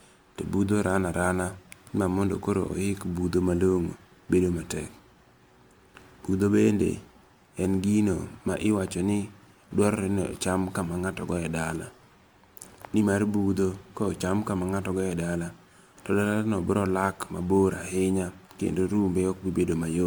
to budho ran arana ma mondo koro oik budho malong'o bedo matek. Budho bende en gino ma iwacho ni dwarore ni ocham kama ng'ato goye dala. Nima budho kochan kama ng'ato goye dala to dala no bro lak mabor ahinya kendo rumbe ok biro bedo mayot.